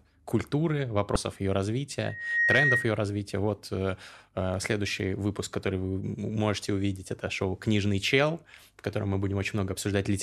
культуры, вопросов ее развития, трендов ее развития. Вот э, э, следующий выпуск, который вы можете увидеть, это шоу «Книжный чел», в котором мы будем очень много обсуждать